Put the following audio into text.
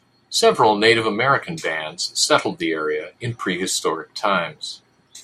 Several Native American bands settled the area in prehistoric times.